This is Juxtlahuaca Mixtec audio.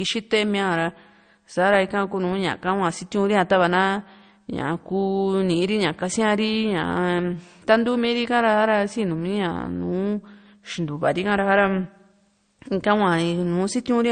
tikixi tee mía ra sa´ra ika kunu ña´ka hua sitiun ri tava na ñáa kuu niiri ña kasíari ñaa-m tantuu miiri ika ra sinumíi ña nùù xintuvari ka ra sa´ra ika kuaa nùù sitiuri´a